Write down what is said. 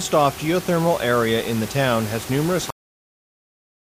fenced-off geothermal area in the town has numerous fumaroles.